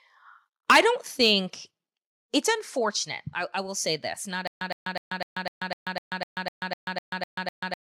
I don't think it's unfortunate. I, I, will say this, not